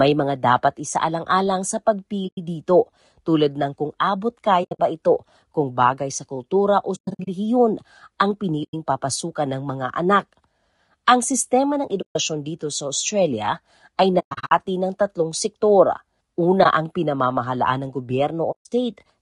may mga dapat isaalang-alang sa pagpili dito, tulad ng kung abot kaya ba ito, kung bagay sa kultura o sa relihiyon ang piniling papasukan ng mga anak. Ang sistema ng edukasyon dito sa Australia ay nahati ng tatlong sektor. Una ang pinamamahalaan ng gobyerno state,